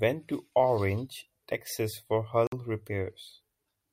went to Orange, Texas, for hull repairs.